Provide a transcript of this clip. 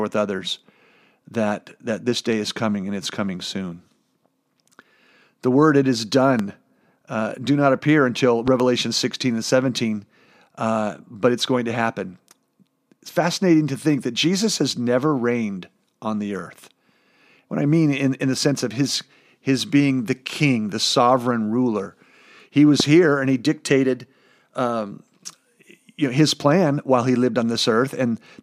with others that, that this day is coming and it's coming soon. The word, it is done uh, do not appear until Revelation 16 and 17, uh, but it's going to happen. It's fascinating to think that Jesus has never reigned on the earth. What I mean in, in the sense of his, his being the king, the sovereign ruler. He was here and he dictated um, you know, his plan while he lived on this earth. And